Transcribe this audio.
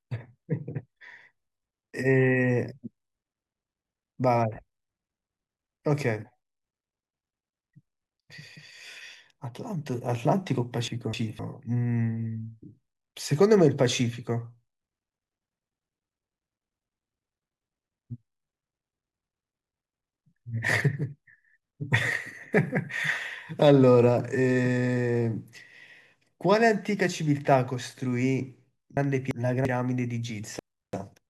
E... Vai, ok. Atlant- Atlantico o Pacifico? Mm, Secondo me il Pacifico. Allora, eh, quale antica civiltà costruì la grande piramide di Giza?